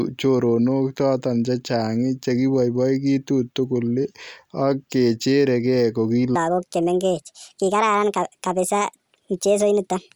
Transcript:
choronok chotoon chechaang chekibaibaitu tugul ii agecherekei kokilagook che mengech kikararan kabisaa mchezoit nitoon.